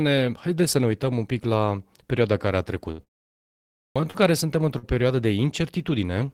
ne, haideți să ne uităm un pic la perioada care a trecut. În momentul în care suntem într-o perioadă de incertitudine,